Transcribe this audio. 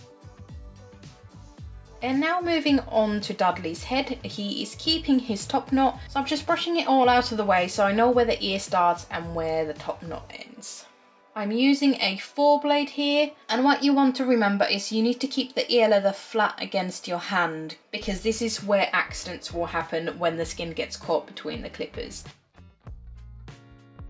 And now moving on to Dudley's head, he is keeping his top knot, so I'm just brushing it all out of the way so I know where the ear starts and where the top knot ends. I'm using a four blade here and what you want to remember is you need to keep the ear leather flat against your hand because this is where accidents will happen when the skin gets caught between the clippers.